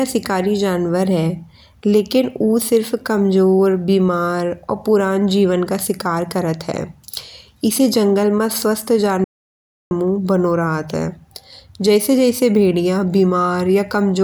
शिकारी जानवर हैं। लेकिन ऊ सिरफ कमजोर बीमार और पुराने जीवन का शिकार करत हैं। इसे जंगल में स्वस्थ्य जानवरन समूह बनो रहत हैं। जैसे जैसे भेड़िया बीमार या कमजोर